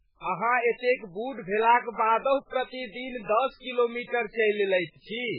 अहाँ एतेक बूढ़ भेलाक बादहु प्रतिदिन दश किलोमीटर चलि लैत छी?